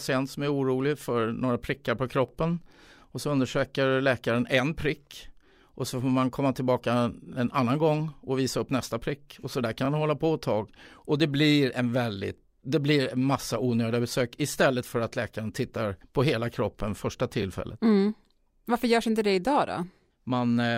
patient som är orolig för några prickar på kroppen. Och så undersöker läkaren en prick och så får man komma tillbaka en annan gång och visa upp nästa prick och så där kan det hålla på ett tag. Och det blir en väldigt det blir massa onödiga besök istället för att läkaren tittar på hela kroppen första tillfället. Mm. Varför görs inte det idag då? Man eh,